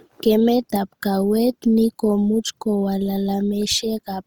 Kemetab kaweet ni komuch kowalalameshekab somanet alakini maibe kwo Learning Poverty